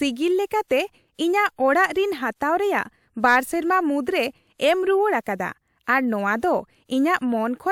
ᱥᱤᱜᱤᱞ ᱞᱮᱠᱟᱛᱮ ᱤᱧᱟᱹᱜ ᱚᱲᱟᱜ ᱨᱤᱱ ᱦᱟᱛᱟᱣ ᱨᱮᱭᱟᱜ ᱒ ᱥᱮᱨᱢᱟ ᱢᱩᱫᱨᱮᱧ ᱮᱢ ᱨᱩᱣᱟᱹᱲ ᱟᱠᱟᱫᱟ ᱟᱨ ᱱᱚᱶᱟ ᱫᱚ ᱤᱧᱟᱹᱜ ᱢᱚᱱ ᱠᱷᱚᱱ